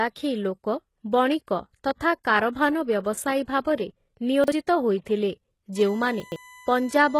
ଲଦାଖି ଲୋକ, ବଣିକ ତଥା କାରଭାନ ବ୍ୟବସାୟୀ ଭାବରେ ନିୟୋଜିତ ହୋଇଥିଲେ, ଯେଉଁମାନେ ପଞ୍ଜାବ